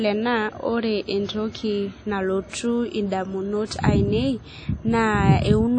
ena ore entoki nalotu indamunot ainei, naa